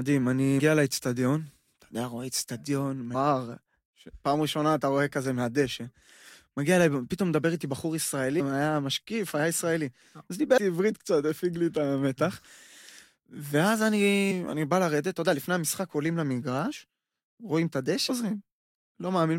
מדהים, אני מגיע לאצטדיון, אתה יודע, רואה אצטדיון מפואר, פעם ראשונה אתה רואה כזה מהדשא. מגיע אליי, פתאום מדבר איתי בחור ישראלי, היה משקיף, היה ישראלי. אה. אז דיבר איתי עברית קצת, הפיג לי את המתח. ואז אני, אני בא לרדת, אתה יודע, לפני המשחק עולים למגרש, רואים את הדשא וחוזרים. לא מאמין